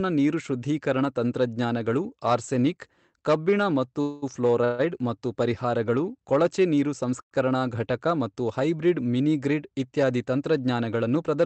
ನೀರು ಶುದ್ಧೀಕರಣ ತಂತ್ರಜ್ಞಾನಗಳು ಆರ್ಸೆನಿಕ್, ಕಬ್ಬಿಣ ಮತ್ತು ಪ್ಲೋರೈಡ್ ಮತ್ತು ಪರಿಹಾರಗಳು, ಕೊಳಚೆ ನೀರು ಸಂಸ್ಕರಣಾ ಘಟಕ ಮತ್ತು ಹೈಬ್ರಿಡ್ ಮಿನಿ ಗ್ರಿಡ್ ಇತ್ಯಾದಿ ತಂತ್ರಜ್ಞಾನಗಳನ್ನು